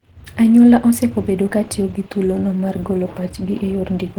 Anyuola osekobedo katiyo gi thulono mar golo pachgi e yor ndiko